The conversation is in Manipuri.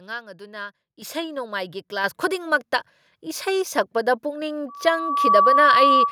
ꯑꯉꯥꯡ ꯑꯗꯨꯅ ꯏꯁꯩ ꯅꯣꯡꯃꯥꯏꯒꯤ ꯀ꯭ꯂꯥꯁ ꯈꯨꯗꯤꯡꯃꯛꯇ ꯏꯁꯩ ꯁꯛꯄꯗ ꯄꯨꯛꯅꯤꯡ ꯆꯪꯈꯤꯗꯕꯅ ꯑꯩ